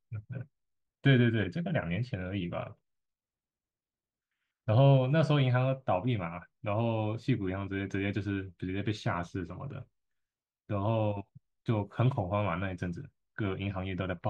对对对，这个两年前而已吧。然后那时候银行倒闭嘛，然后矽谷银行直接直接就是直接被下市什么的，然后就很恐慌嘛，那一阵子各银行业都在暴